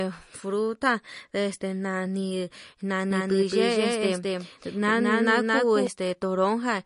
fruta este nani, nani tuu yee este na naku este toronja